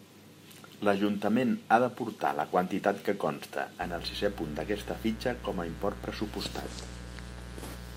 L'Ajuntament ha d'aportar la quantitat que consta en el sisè punt d'aquesta fitxa com a import pressupostat.